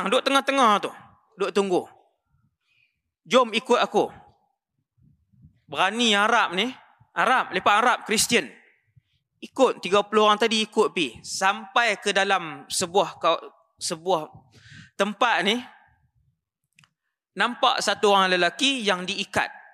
duk tengah-tengah tu. Duk tunggu. Jom ikut aku berani Arab ni, Arab, lepas Arab, Kristian. Ikut 30 orang tadi ikut pi sampai ke dalam sebuah sebuah tempat ni nampak satu orang lelaki yang diikat